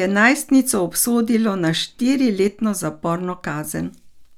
je najstnico obsodilo na štiriletno zaporno kazen.